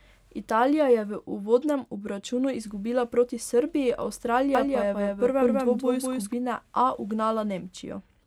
Italija je v uvodnem obračunu izgubila proti Srbiji, Avstralija pa je v prvem dvoboju skupine A ugnala Nemčijo.